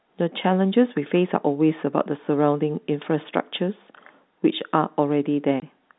the challenges we face are always about the surrounding infrastructures which are already there